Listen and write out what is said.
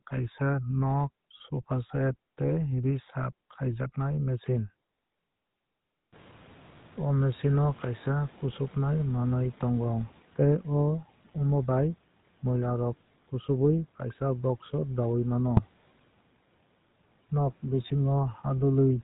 kaisa nog sofa set tei ree saaf khaijaknai machine. O machine no kaisa kusubnai manwui tongo tei amo bai moila rok kusubui kaisa box o dawui mano. Nog bisingo hadwlwui